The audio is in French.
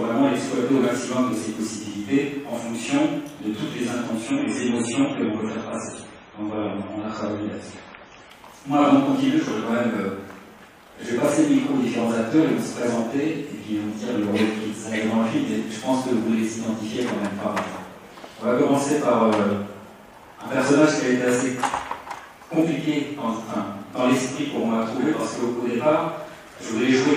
vraiment exploiter au maximum de ses possibilités en fonction de toutes les intentions, les émotions que l'on veut faire passer. Donc voilà, on a travaillé là-dessus. Moi, avant de continuer, je vais quand même. Euh, je vais passer le micro aux différents acteurs, ils vont se présenter et puis ils vont dire le rôle qu'ils ont dans Et je pense que vous les identifiez quand même pas. On va commencer par euh, un personnage qui a été assez compliqué, enfin, dans l'esprit qu'on m'a trouver parce qu'au départ, je voulais jouer